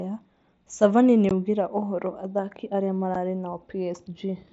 cavani nĩaugĩra ũhoro athaki arĩa mararĩ nao PSG